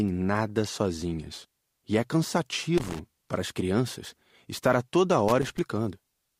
nada sozinhas, e é cansativo para as crianças estar a toda hora explicando.